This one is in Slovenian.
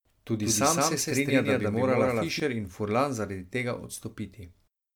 Tudi sam se strinja, da bi morala Fišer in Furlan zaradi tega odstopiti.